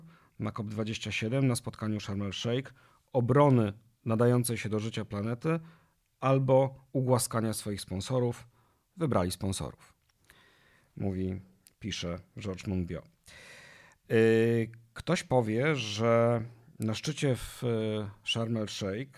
na COP27 na spotkaniu Sharm el Sheikh obrony nadającej się do życia planety albo ugłaskania swoich sponsorów. Wybrali sponsorów. Mówi, pisze George Monbiot. Y, ktoś powie, że na szczycie w e, Sharm el Sheikh